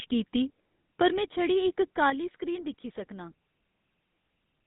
कीती पर में छड़ी इक काली स्क्रीन दिक्खी सकनां।